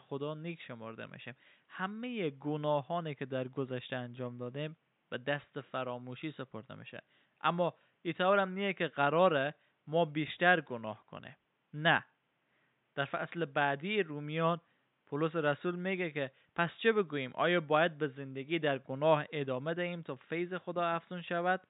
خدا نیک شمرده میشیم همه گناهانی که در گذشته انجام دادیم به دست فراموشی سپرده میشه اما ایتوارم نیه که قراره ما بیشتر گناه کنه نه در فصل بعدی رومیان پولس رسول میگه که پس چه بگوییم آیا باید به زندگی در گناه ادامه دهیم تا فیض خدا افزون شود